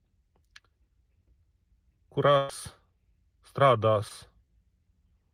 kurās strādās.